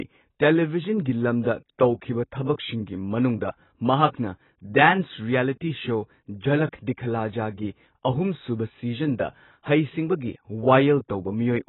ꯇꯦꯂꯤꯚꯤꯖꯟꯒꯤ ꯂꯝꯗ ꯇꯧꯈꯤꯕ ꯊꯕꯛꯁꯤꯡꯒꯤ ꯃꯅꯨꯡꯗ ꯃꯍꯥꯛꯅ dance reality show Jhalak Dikhla ꯖꯥꯒꯤ ꯑꯍꯨꯝꯁꯨꯕ ꯁꯤꯖꯟꯗ ꯍꯩꯁꯤꯡꯕꯒꯤ ꯋꯥꯌꯦꯜ ꯇꯧꯕ ꯃꯤꯑꯣꯢ